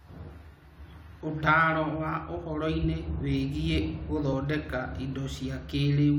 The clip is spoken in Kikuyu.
Ũtaaro wa ũhoro-inĩ wĩgiĩ gũthondeka indo cia kĩĩrĩu